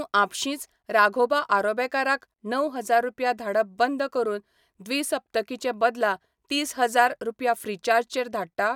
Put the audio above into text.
आपशींच राघोबा आराबेकार त णव हजार रुपया धाडप बंद करून द्विसप्तकी चे बदला तीस हजार रुपया ऴ्रीचार्ज चेर धाडटा?